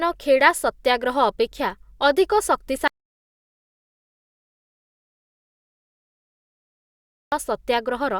ଖେଡ଼ା ସତ୍ୟାଗ୍ରହ ଅପେକ୍ଷା ଅଧିକ ଶକ୍ତିଶାଳୀ ସତ୍ୟାଗ୍ରହର